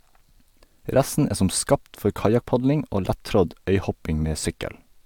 Resten er som skapt for kajakkpadling og lett-trådd øyhopping med sykkel.